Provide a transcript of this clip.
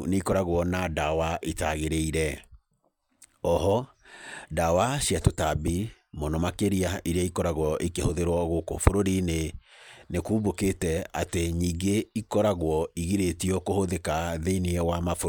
nĩikoragwo na ndawa itagĩrĩire. Oho ndawa cia tũtambi mũno makĩria ĩrĩa ĩkoragwo ikĩhũthĩrwo gũkũ bũrũri-inĩ nĩkumbũkĩte atĩ nyingĩ ikoragwo igirĩtio kũhũthĩka thĩiniĩ wa mabũrũri